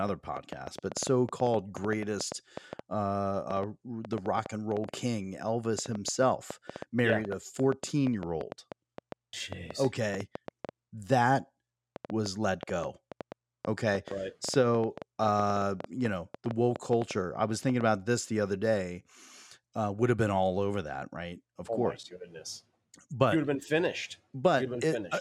another podcast, but so-called greatest uh, uh, the rock and roll king Elvis himself married yeah. a 14 year old. Okay that was let go. Okay. Right. So, uh, you know, the woke culture, I was thinking about this the other day, uh, would have been all over that, right? Of oh course. goodness. But you would have been finished. But been it, uh, finished. Uh,